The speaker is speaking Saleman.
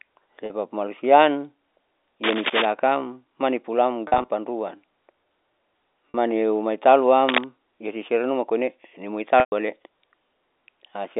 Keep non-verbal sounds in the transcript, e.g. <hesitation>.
sebab malusiam ianicilakaam manipulam gampang ruan manieu maitalu am niatiselaluma koine nimuitaluale <hesitation>